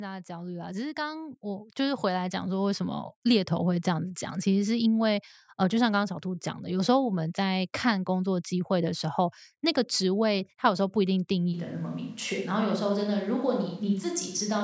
大家焦虑啦。只是刚我就是回来讲说，为什么猎头会这样子讲？其实是因为，呃，就像刚刚小兔讲的，有时候我们在看工作机会的时候，那个职位它有时候不一定定义的那么明确。然后有时候真的，如果你你自己知道